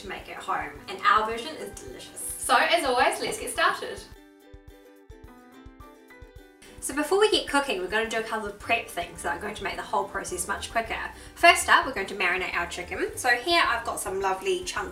to make at home, and our version is delicious. So as always, let's get started. So before we get cooking, we're going to do a couple of prep things that are going to make the whole process much quicker. First up, we're going to marinate our chicken. So here I've got some lovely chunks